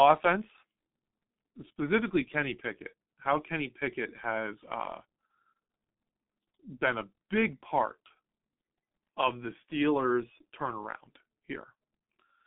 offense, specifically Kenny Pickett. How Kenny Pickett has uh, been a big part of the Steelers' turnaround here.